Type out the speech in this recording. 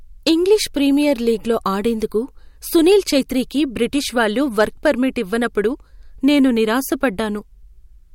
English premier లీగ్లో ఆడేందుకు సునీల్ ఛెత్రీకి బ్రిటిష్ వాళ్ళు వర్క్ పర్మిట్ ఇవ్వనప్పుడు నేను నిరాశపడ్డాను.